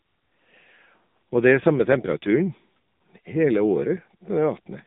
Og det er samme temperaturen hele året på det vatnet.